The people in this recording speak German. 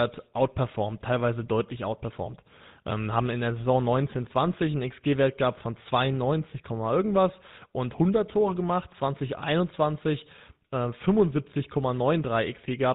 outperformt, teilweise deutlich outperformt. Ähm, haben in der Saison 19-20 einen XG-Wert gehabt von 92, irgendwas und 100 Tore gemacht, 2021 äh, 75,93 XG gehabt